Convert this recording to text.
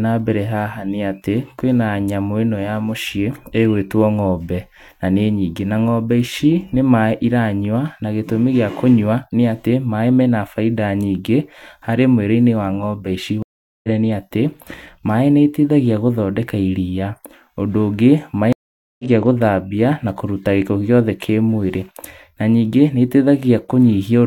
na mbere haha nĩ atĩ kwĩ na nyamũ ĩno ya mũciĩ ĩgwĩtwo ng'ombe na nĩ nyingĩ. Na ng'ombe ici nĩ maaĩ iranyua na gĩtũmi gĩa kũnyua nĩ atĩ maaĩ mena bainda nyingĩ harĩ mwĩrĩ-inĩ wa ng'ombe ici. nĩ atĩ maaĩ nĩ mateithagia gũthondeka iriya. Ũndũ ũngĩ maaĩ nĩmateithagia gũthambia na kũruta gĩko gĩothe kĩ mwĩrĩ na ningĩ nĩteithagia kũnyihia